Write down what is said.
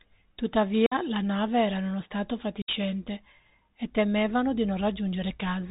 Tuttavia, la nave era in uno stato fatiscente, e temevano di non raggiungere casa.